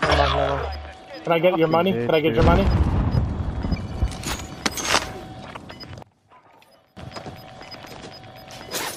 Can I get your money? Can I get your money?